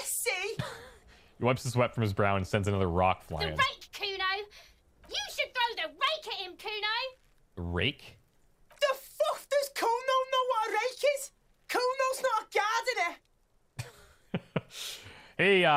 his sea! He wipes the sweat from his brow and sends another rock flying. The rake, Cuno! You should throw the rake at him, Cuno! rake? The fuck does Cuno know what a rake is? Cuno's not a gardener! hey,